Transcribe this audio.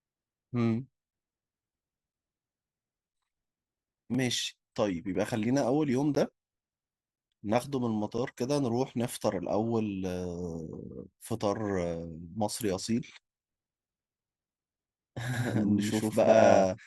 مم. ماشي طيب يبقى خلينا أول يوم ده ناخده من المطار كده نروح نفطر الأول آه، فطار آه، مصري أصيل نشوف بقى